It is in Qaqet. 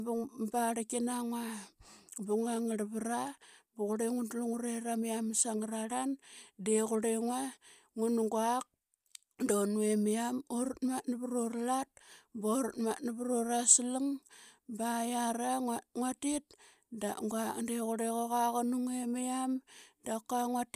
bma barlki nangua bngua ngarlvra buqrli ngua dlu ngera miams angrarla ngn guak do niemiam urtmanta vrurlat urtmatna vrura slng. Ba yiare nguatit da nguak de qrliqa quaqn ngnemiam dakua nguatit